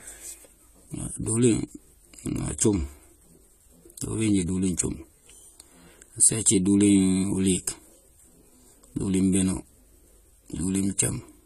Dulin acum, di uwinji dulin acum usee ci, dulin uliëk, dulin mbeno, dulin mcam.